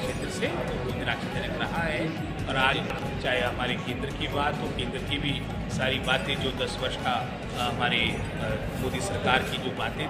क्षेत्र से तो इंदिराक्षजनक रहा है और आज चाहे हमारे केंद्र की बात हो केंद्र की भी सारी बातें जो 10 वर्ष का हमारे मोदी सरकार की जो बातें